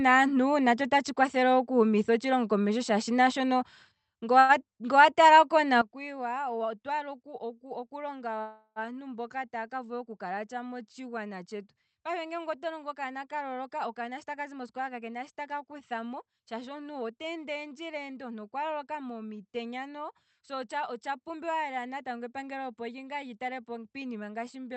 naantu natsho otshi kwathele okushumitha otshilongo komesho, shaashi naashono nge owa tala konakwiiwa, otwaala oku- oku- okulonga aantu mba taya kavula oku kala tsha motshigwana tshetu, payife nge oto longo okanona ka loloka, okanona sho taka zi mosikola kakena sho taka kuthamo, oteende eendjila eende, omuntu okwa loloka momitenya noho, so, otsha pumbiwa lela epangelo opo li talepo piinima mbyono